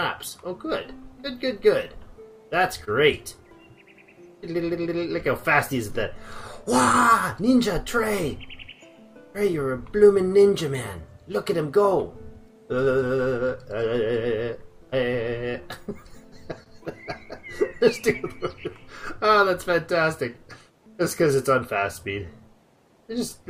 traps. Oh, good, good, good, good. That's great. Look how fast he's at that. Wah! Ninja Trey! Trey, you're a bloomin' ninja man. Look at him go! Uh, uh, uh, oh, that's fantastic. Just because it's on fast speed. They just,